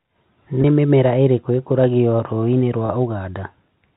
Nĩ mĩmera ĩrĩkũ ĩkũragio rũĩinĩ rwa ũganda?